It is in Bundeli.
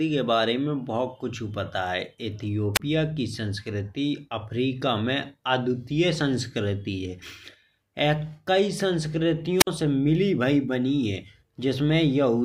के बारे में बहुत कुछु पता है। इथियोपिया की संस्कृति अफ्रीका में अद्वितीय संस्कृति है। यह कई संस्कृतियों से मिली भाई बनी है इसमें यहूदी